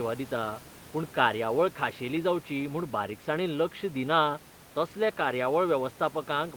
दिता, पूण कार्यावळ खाशेली जावची म्हूण बारीकसाणेन लक्ष दिना तसल्या कार्यावळ वेवस्थापकांक